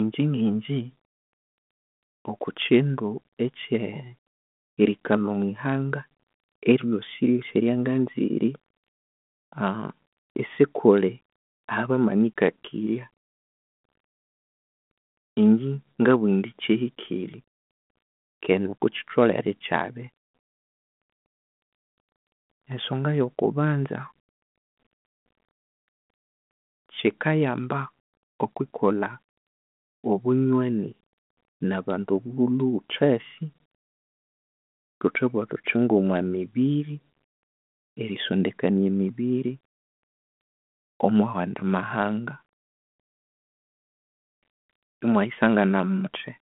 Igye ngi'ngye okwakindu ekyee erikalha omwihanga eryanganziri isikulhi ahabamanyikakirya ingye ngabugha indi kihikire keghe nikokitholhere ekyabya esonga eyo kububanza kikayamba okwikolha obunywani nabandu abawulhwe ghuthasi thuthabugha thuthi ngo mwa mibiri erisondekania emibiri omwa wandi mahanga imwayisangana muthi